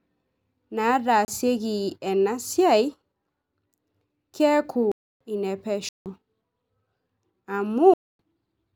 mnatasieki ena siai naa keeku inapesho. Amu